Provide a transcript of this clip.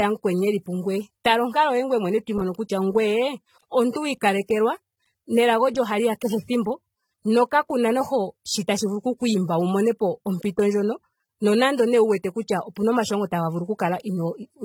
yamukweni eli pungweye. Tala onkalo yoye ngweye mwene eto imono kutya ngweye omuntu wa ikalekelwa nelago lyoye ohali ya kehe ethimbo. no kakuna noho shi tashi vuku oku kwiimba wu monepo ompito ndjono. nonando nee wu wete kutya opena omashongo taga vulu inooga